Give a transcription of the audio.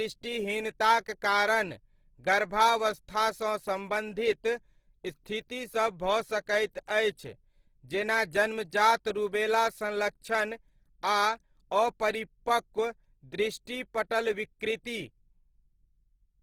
दृष्टिहीनताक कारण गर्भावस्थासँ सम्बन्धित स्थितिसब भऽ सकैत अछि, जेना जन्मजात रूबेला संलक्ष्ण आ अपरिपक्व दृष्टि पटल विकृति।